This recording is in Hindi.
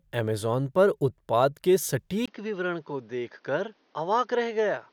अमेज़न पर उत्पाद के सटीक विवरण को देख कर अवाक रह गया।